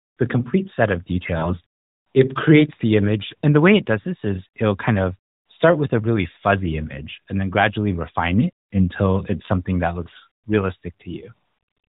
the complete set of details, it creates the image. And the way it does this is it'll kind of start with a really fuzzy image and then gradually refine it until it's something that looks realistic to you.